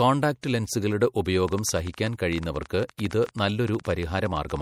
Contact ലെൻസുകളുടെ ഉപയോഗം സഹിക്കാൻ കഴിയുന്നവർക്ക് ഇത് നല്ലൊരു പരിഹാര മാർഗമാണ്.